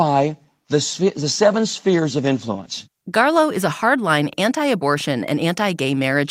the, the seven spheres of influence. Garlow is a hardline anti abortion and anti gay marriage